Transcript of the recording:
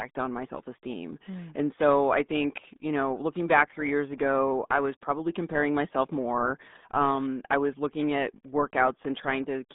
on my self esteem. Mm. And so I think you know, looking back three years ago, I was probably comparing myself more. Um, I was looking at workouts and trying to